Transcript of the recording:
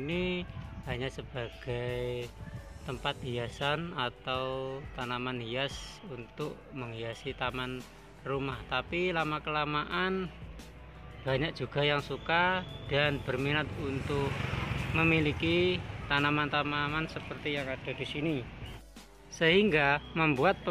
ini hanya sebagai tempat hiasan atau tanaman hias untuk menghiasi taman rumah tapi lama kelamaan banyak juga yang suka dan berminat untuk memiliki tanaman-tanaman seperti yang ada di sini sehingga membuat